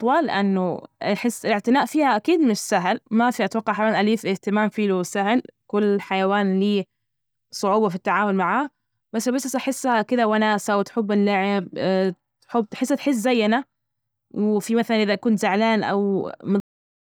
لأنه بحس الاعتناء فيها، أكيد مش سهل، ما في أتوقع حيوان أليف، الاهتمام في له سهل، كل حيوان ليه صعوبة في التعامل معاه، بس البسس أحسها كده وناسة وتحب اللعب تحب تحسها- تحس زينا وفي مثلا إذا كنت زعلان أو مضايج